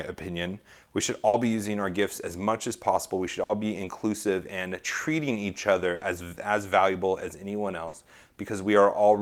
opinion we should all be using our gifts as much as possible. We should all be inclusive and treating each other as, as valuable as anyone else because we are all